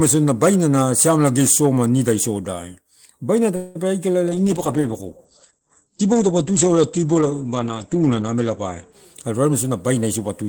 raremai baina na siamela gesi soma nida isodai. Baina tape aikala ela ine paka pepeko, tibou taupatuisau ela tu, baina amela pae, tape agesi baina isi pa